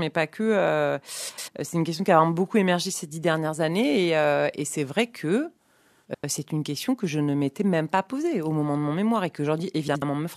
mais pas que. Euh, c'est une question qui a beaucoup émergé ces dix dernières années. Et, euh, c'est vrai que c'est une question que je ne m'étais même pas posée au moment de mon mémoire et que aujourd'hui évidemment, me